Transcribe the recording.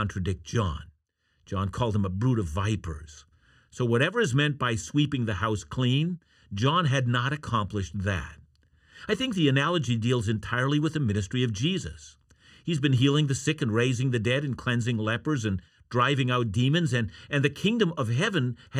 contradict John. John called them a brood of vipers. So, whatever is meant by sweeping the house clean, John had not accomplished that. I think the analogy deals entirely with the ministry of Jesus. He's been healing the sick and raising the dead and cleansing lepers and driving out demons, and, and the kingdom of heaven had